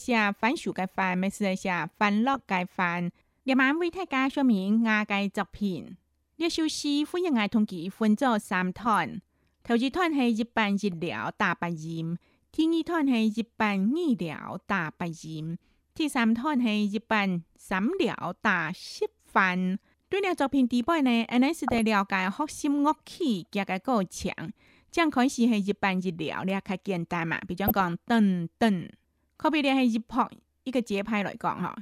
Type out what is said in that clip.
下凡熟该翻；没是在下凡落该翻。下晚为大家说明阿该作品。列首诗欢迎矮同几分做三段：头一段是一板一了大白音，第二段是一板二了大白音，第三段是一板三了大食饭。对了，作品底辈呢，阿你是得了解核心乐器加个构成。样开始系一板一了，咧较简单嘛，比如讲噔噔。可比了，系一拍一个节拍来讲，哈，